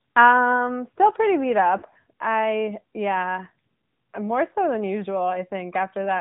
Um, still pretty beat up. I yeah, more so than usual. I think after that